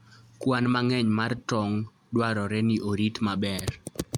Kwan mang'eny mar tong' dwarore ni orit maber.